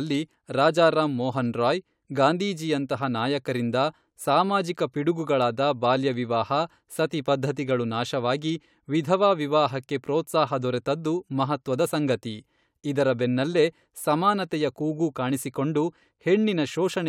ರಾಜಾರಾಂ ಮೋಹನ್ ರಾಯ್ ಗಾಂಧೀಜಿಯಂತಹ ನಾಯಕರಿಂದ ಸಾಮಾಜಿಕ ಪಿಡುಗುಗಳಾದ ಬಾಲ್ಯ ವಿವಾಹ ಸತಿಪದ್ಧತಿಗಳು ನಾಶವಾಗಿ ವಿಧವಾ ವಿವಾಹಕ್ಕೆ ಪ್ರೋತ್ಸಾಹ ದೊರೆತದ್ದು ಮಹತ್ವದ ಸಂಗತಿ ಇದರ ಬೆನ್ನಲ್ಲೆ ಸಮಾನತೆಯ ಕೂಗೂ ಕಾಣಿಸಿಕೊಂಡು ಹೆಣ್ಣಿನ